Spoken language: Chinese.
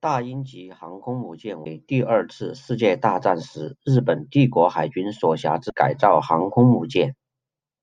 大鹰级航空母舰为第二次世界大战时日本帝国海军所辖之改造航空母舰。